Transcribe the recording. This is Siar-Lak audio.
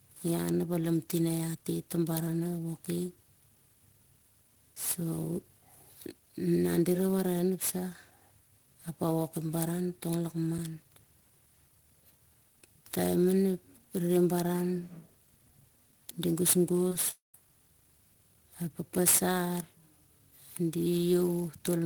i ap a lamtin ot on. na e nana dira warai iau on ep sah. ap a wok ep baran tong lakman. taem on ep rere baran di gosgos, oi papasar di iaiauh tol